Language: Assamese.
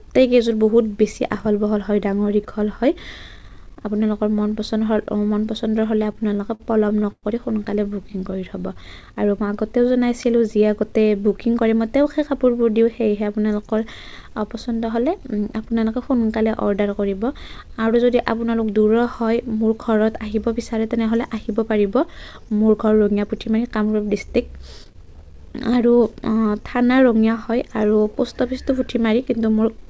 গোটেইকেইযোৰ বহুত বেছি আহল বহল হয় ডাঙৰ দীঘল হয় আপোনালোকৰ মন পচন্দ হ'ল মন পচন্দৰ হ'লে আপোনালোকে পলম নকৰি সোনকালে বুকিং কৰি থ'ব আৰু মই আগতেও জনাইছিলোঁ যিয়ে আগতে বুকিং কৰে মই তেওঁ সেই কাপোৰবোৰ দিওঁ সেয়েহে আপোনালোকৰ পচন্দ হ'লে আপোনালোকে সোনকালে অৰ্ডাৰ কৰিব আৰু যদি আপোনালোক দূৰৰ হয় মোৰ ঘৰত আহিব বিচাৰে তেনেহ'লে আহিব পাৰিব মোৰ ঘৰ ৰঙীয়া পুথিমাৰী কামৰূপ ডিষ্ট্ৰিক্ট আৰু থানা ৰঙীয়া হয় আৰু পোষ্ট অফিচটো পুথিমাৰী কিন্তু মোৰ